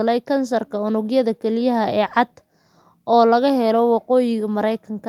kansarka unugyada kelyaha ee cad ee metastatic oo laga heli karo Waqooyiga mereeykanka